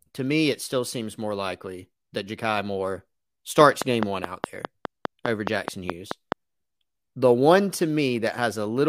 To me, it still seems more likely that Ja'Kai Moore starts game one out there over Jackson Hughes. The one to me that has a little